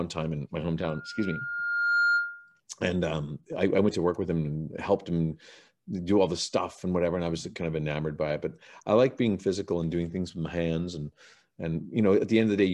time in my hometown, excuse me, and um, I, I, went to work with him and helped him do all the stuff and whatever. And I was kind of enamored by it. But I like being physical and doing things with my hands and and you know at the end of the day